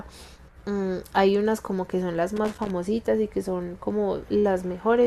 Mm, hay unas como que son las más famositas y que son como las mejores.